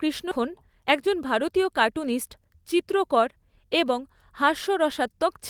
কৃষ্ণস্বামী লক্ষ্মণ একজন ভারতীয় কার্টুনিস্ট, চিত্রকর এবং হাস্যরসাত্মক